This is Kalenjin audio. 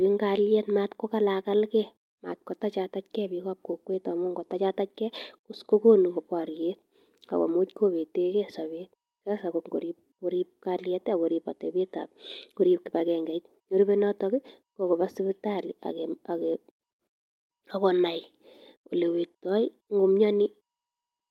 en kalyet mat ko kalakalge. Mat ko tachatachge biikab kokwet amun ngo tachatachge kogonu boryet ak komuch kobetenge sobet. Sasa ko ngorib kalyet ak korib atebetab ak korip kibagengeit. Nerupe noto ko koba sipitali ak konai olwektoi ngomiani